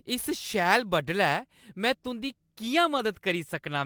इस शैल बडलै में तुंʼदी किʼयां मदद करी सकनां,